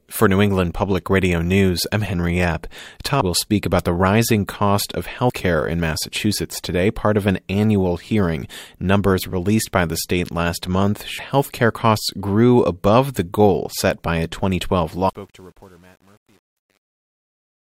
For New England Public Radio News, I'm Henry Epp. Top will speak about the rising cost of health care in Massachusetts today, part of an annual hearing. Numbers released by the state last month show health care costs grew above the goal set by a 2012 law. spoke to reporter Matt Murphy of the State House News Service.